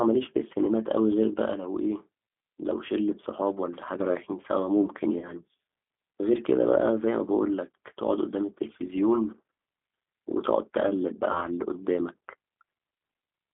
ماليش في السينمات أوي غير بقى لو إيه لو شلة صحاب ولا حاجة رايحين سوا ممكن يعني غير كده بقى زي ما بقول لك تقعد قدام التلفزيون وتقعد تقلب بقى على اللي قدامك